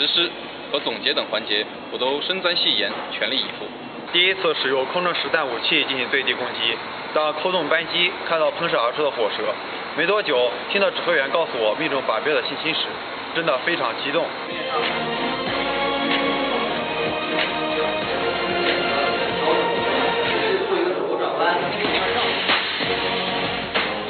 施和总结等环节，我都深钻细研，全力以赴。第一次使用空中实弹武器进行对地攻击，当扣动扳机看到喷射而出的火舌，没多久听到指挥员告诉我命中靶标的信心时，真的非常激动。